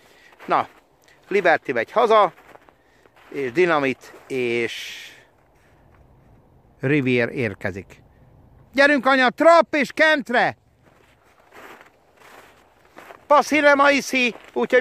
Na, Liberty megy haza, és Dinamit és Rivier érkezik. Gyerünk anya, Trap és Kentre! Passzire ma iszi, úgyhogy